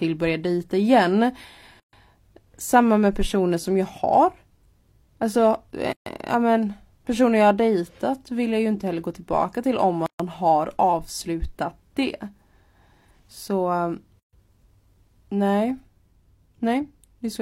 till, börja dejta igen. Samma med personer som jag har. Alltså, eh, ja men personer jag har dejtat vill jag ju inte heller gå tillbaka till om man har avslutat det. Så eh, nej. Nej, det är så